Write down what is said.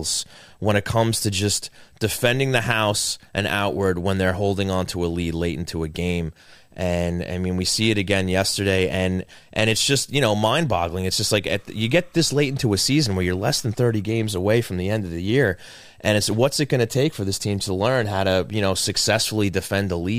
when it comes to just defending the house and outward when they're holding on to a lead late into a game and I mean we see it again yesterday, and and it's just you know mind boggling. It's just like at, you get this late into a season where you're less than thirty games away from the end of the year, and it's what's it going to take for this team to learn how to you know successfully defend a lead